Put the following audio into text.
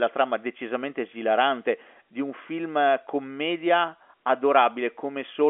la trama decisamente esilarante di un film commedia adorabile come solo